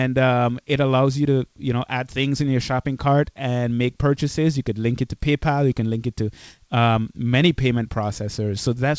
um, it allows you to you know add things in your shopping cart and make purchases. You could link it to PayPal. You can link it to um, many payment processors. So that's